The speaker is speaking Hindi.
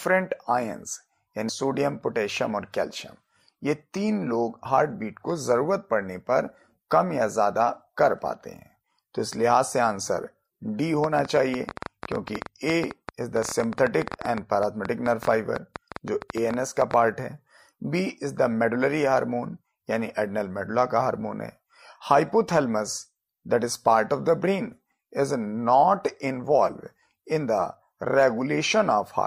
डिफरेंट आयंस यानी सोडियम पोटेशियम और कैल्शियम ये तीन लोग हार्ट बीट को ज़रूरत पड़ने पर कम या ज़्यादा कर पाते हैं तो इस लिहाज से आंसर डी होना चाहिए क्योंकि A is the synthetic and parasympathetic nerve fibre जो ए का पार्ट है B is the medullary hormone यानी एडनल मेडुला का हार्मोन है hypothalamus that is part of the brain is not involve in the regulation of